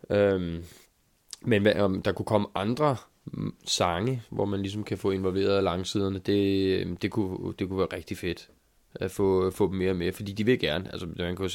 Øhm, men hvad, om der kunne komme andre mm, sange, hvor man ligesom kan få involveret langsiderne, det, øhm, det, kunne, det kunne være rigtig fedt at få, få dem mere med, fordi de vil gerne. Altså, man kan jo